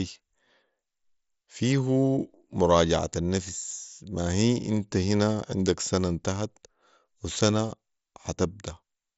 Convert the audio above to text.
فيه مراجعة النفس ماهي انت هنا عندك سنه انتهت وسنه حتبدا